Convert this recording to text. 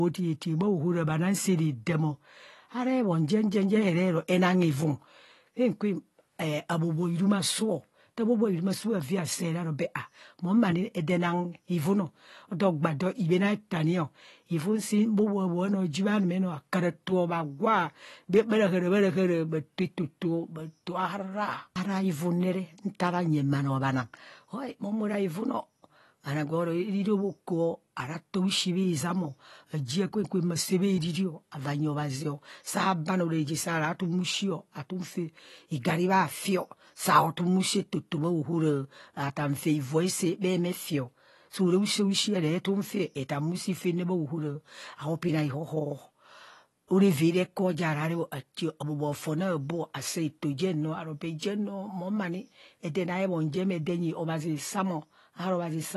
bho tiatia bhaahoro, bho nang saa radam. Ara ebon jen jen je re ro enang hivum, kwem kwen akokoa hirumusuu nta bhobhoa hirumasuu nta bhobhoa himarasuu bhovi bha see re, aro bhe ah moma ani enang hivum ọ odo gba dọ ibhen etọ ani. hivum sim bhi bhorạhạ bhạrạhạrạ bhato etoto bhato aharara ara hiven ne re nta na nyeng bhanoo bha nang ha mun ara hivum, bhanọọ bharo arine obhakọọ ara tọọ bhushi bhizam ọ ajung kwen kwen maa saa bha riri avaa nyi obhazio, saa baa noo, ora reje saa tum bhushi atan fe igari fafi sao tom bhushi etoto bha ohora atan fe ivu asaa bhemefio. Soa ra bhu siashi re ton ta etan bhushi fan me bhaahora aopina ihoho. Ora evere ekubo jaa raa rep o achaọ abhobho fan aboo asee eto jen noo aro bee jieng nọọ mon ma ni ede na eban edee nyi obhazi sam ọ aro obhazi